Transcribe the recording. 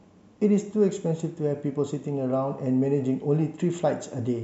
it is too expensive to have people sitting around and managing only three flights a day